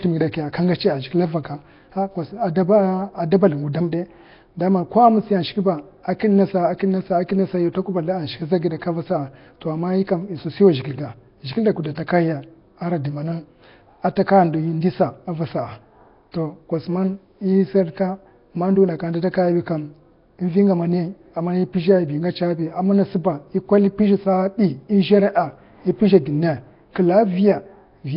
slim ngidakakke ka ngatsa kos adu basidanga gudam du ko in mitsiya a shikba a kidnasa'a kidnasa ashika zagidaka, a'vasa to ama yikam i sosi a zhikle ga zhikle dokɗa takahaya a ran diman a takaha ndohi ndisa a'vasa to kos man isatka mam ndo ngidakakke ande takahayabi kam inving ngeme a pizh pizhaba ingatsabi a man nasba ikwal pizhsa bi. izhara'a, kla viya